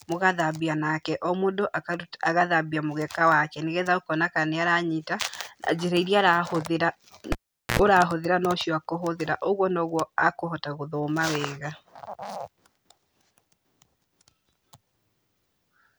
mũgathambĩa nake, o mũndũ agathambia mũgeka wake, nĩgetha ũkona kana nĩ aranyita, njĩra ĩrĩa ũrahũthĩra no cio akũhũthĩra, ũguo no gũo akũhota gũthoma wega.